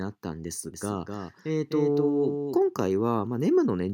なったんですが、えっ、ー、と、今回は、まあ、ネムのね、事